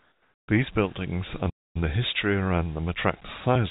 Those buildings and the history around them attract thousands